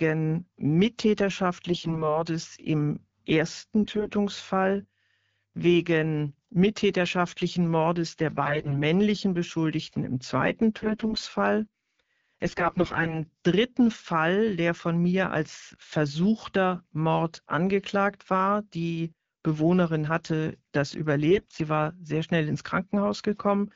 wegen mittäterschaftlichen Mordes im ersten Tötungsfall, wegen mittäterschaftlichen Mordes der beiden männlichen Beschuldigten im zweiten Tötungsfall. Es gab noch einen dritten Fall, der von mir als versuchter Mord angeklagt war. Die Bewohnerin hatte das überlebt. Sie war sehr schnell ins Krankenhaus gekommen.